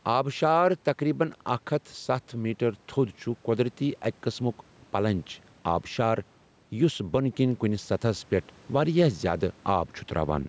آبشار، تقریباً اکھ ہتھ ستھَ میٹر تھوٚد چھُ قۄدرٔتی أکہِ قٕسمُک 'پلنج' آبشار یُس بٔنہٕ کٔنۍ کٔنہِ سَطَحس پٮ۪ٹھ واریاہ زیادٕ آب چھُ تراوان۔